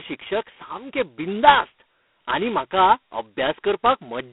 शिक्षक सामके बिनधास्त आनी म्हाका अभ्यास करपाक मज्जा